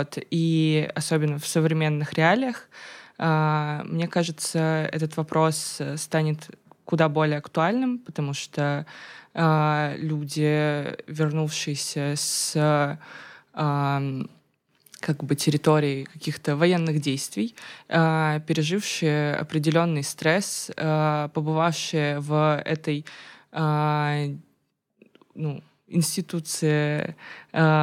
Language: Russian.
и особенно в современных реалиях, мне кажется, этот вопрос станет куда более актуальным, потому что э, люди, вернувшиеся с э, как бы территории каких-то военных действий, э, пережившие определенный стресс, э, побывавшие в этой э, ну, институции